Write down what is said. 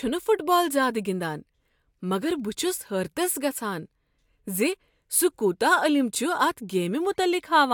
چھنہٕ football زیادٕ گندان مگر بہٕ چھس حیرتس گژھان ز سہ کوتاہ علم چھ اتھ گیمِہ متعلق ہاوان۔